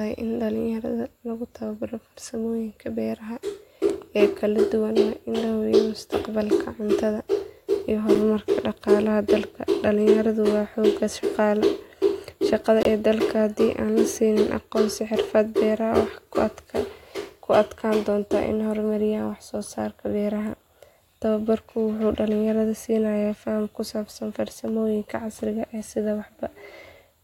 tahay in dhalinyarada lagu tababaro farsamooyinka beeraha ee kala duwan waa in la hubiyo mustaqbalka cuntada iyo horumarka dhaqaalaha dalka. Dhalinyaradu waa xoogga shaqada ee dalka, haddii aan la siin aqoon iyo xirfad beeraha waxay ku adkaan doontaa inay horumariyaan wax soo saarka beeraha. Tababarku wuxuu dhalinyarada siinayaa faham ku saabsan farsamooyinka casriga ah sida